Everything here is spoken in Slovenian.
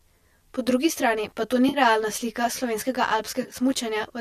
Po drugi strani pa to ni realna slika slovenskega alpskega smučanja